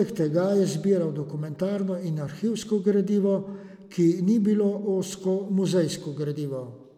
tega je zbiral dokumentarno in arhivsko gradivo, ki ni bilo ozko muzejsko gradivo.